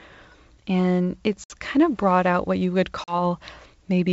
And it's kind of brought out what you would call maybe